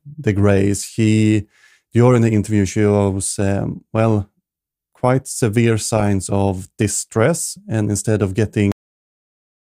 The Grays, he during the interview shows um, well quite severe signs of distress, and instead of getting